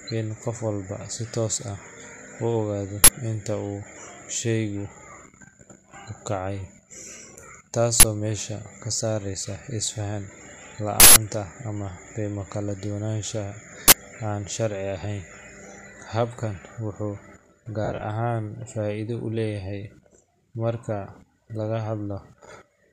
in qof walba si toos ah u ogaado inta uu sheygu ku kacayo, taasoo meesha ka saaraysa isfahan la’aanta ama qiime kala duwanaansho aan sharci ahayn. Habkan wuxuu gaar ahaan faa’iido u leeyahay marka laga hadlayo